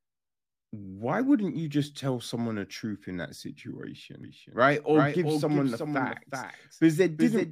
why wouldn't you just tell someone the truth in that situation? Right? Or give someone the facts. Because they didn't